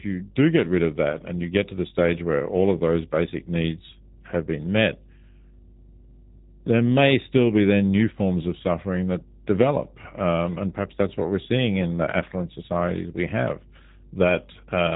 you do get rid of that and you get to the stage where all of those basic needs have been met, there may still be then new forms of suffering that develop. Um, and perhaps that's what we're seeing in the affluent societies we have that uh,